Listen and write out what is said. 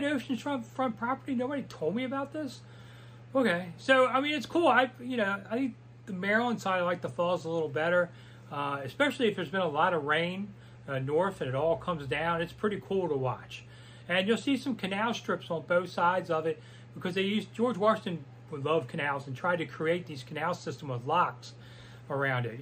oceanfront front property. Nobody told me about this. Okay, so I mean it's cool. I you know I think the Maryland side I like the falls a little better, uh, especially if there's been a lot of rain uh, north and it all comes down. It's pretty cool to watch, and you'll see some canal strips on both sides of it because they used George Washington would love canals and tried to create these canal system with locks around it.